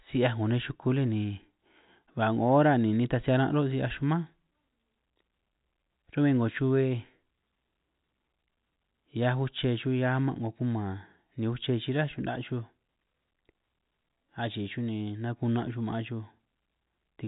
si 'hiaj 'ngo nej yuku lí, ni ba 'ngo ora ni nitaj si aran' ruhuo' si 'hiaj xuj mánj, run' bin 'ngo xuhue hiaj uche xuj hiaj aman' 'ngo kuman ni uche chiráj xuj 'na' xuj ni achii xuj ni nakuna' xuj maan xuj,